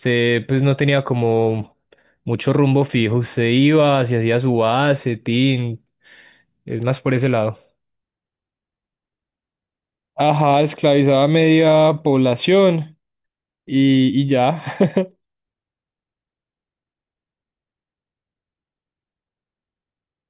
usted pues no tenía como mucho rumbo fijo, usted iba, se hacía su base, tin, es más por ese lado. Ajá, esclavizaba a media población y, y ya.